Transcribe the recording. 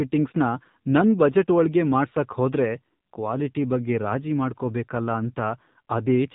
ಫಿಟ್ಟಿಂಗ್ಸ್ನ ನನ್ ಬಜೆಟ್ ಒಳ್ಗೇ ಮಾಡ್ಸಕ್ಹೋದ್ರೆ ಕ್ವಾಲಿಟಿ ಬಗ್ಗೆ ರಾಜಿ ಮಾಡ್ಕೋಬೇಕಲ ಅಂತ ಅದೇ